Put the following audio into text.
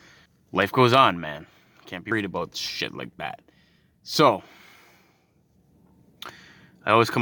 life goes on, man. Can't be worried about shit like that. So, I always come